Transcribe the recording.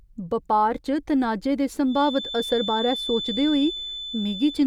बपार च तनाजे दे संभावत असर बारै सोचदे होई मिगी